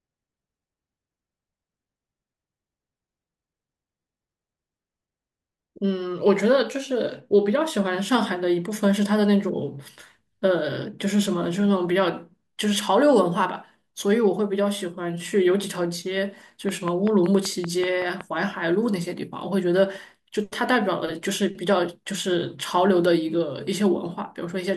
嗯，我觉得就是我比较喜欢上海的一部分是它的那种，呃，就是什么，就是那种比较就是潮流文化吧，所以我会比较喜欢去有几条街，就是什么乌鲁木齐街、淮海路那些地方，我会觉得就它代表了就是比较就是潮流的一个一些文化，比如说一些